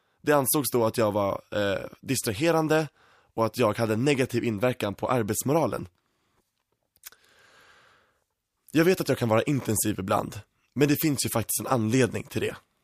Det ansågs då att jag var eh, distraherande och att jag hade en negativ inverkan på arbetsmoralen. Jag vet att jag kan vara intensiv ibland, men det finns ju faktiskt en anledning till det.